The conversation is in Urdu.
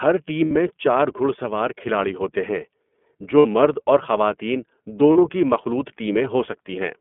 ہر ٹیم میں چار گھڑ سوار کھلاڑی ہوتے ہیں، جو مرد اور خواتین دونوں کی مخلوط ٹیمیں ہو سکتی ہیں۔